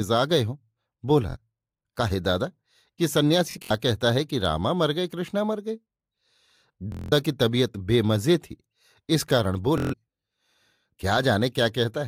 आ गए हों बोला काहे दादा कि सन्यासी क्या कहता है कि रामा मर गए कृष्णा मर गए दादा की तबीयत बेमजे थी इस कारण बोले क्या जाने क्या कहता